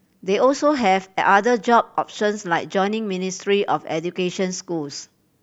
they also have other job options like joining Ministry of Education schools